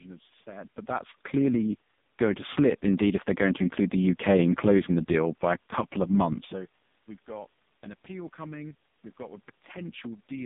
have set, but that's clearly going to slip indeed if they're going to include the UK in closing the deal by a couple of months. So We've got an appeal coming. We've got a potential deal